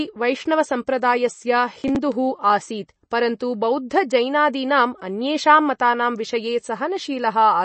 वैष्णवसम्प्रदायस्य हिन्दुः आसीत्, परन्तु बौद्ध जैनादीनाम् अन्येषां मतानां विषये सहनशीलः